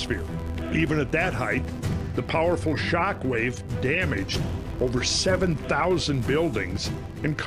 Even at that height, the powerful shock wave damaged over 7,000 buildings and